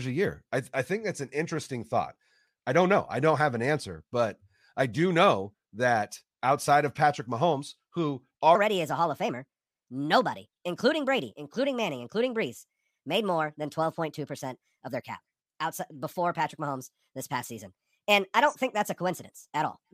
a year I, I think that's an interesting thought i don't know i don't have an answer but i do know that outside of patrick mahomes who already is a hall of famer nobody including brady including manning including brees made more than 12.2% of their cap outside before patrick mahomes this past season and I don't think that's a coincidence at all,